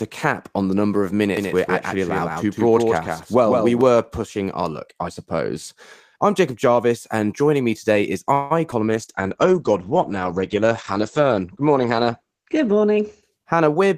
a cap on the number of minutes we're actually allowed to broadcast. Well, we were pushing our luck, I suppose. I'm Jacob Jarvis, and joining me today is I columnist and oh god what now regular Hannah Fearn. Good morning, Hannah. Good morning. Hannah, we're